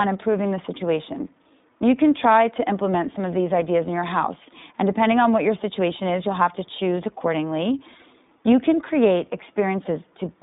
on improving the situation. You can try to implement some of these ideas in your house, and depending on what your situation is, you'll have to choose accordingly. You can create experiences to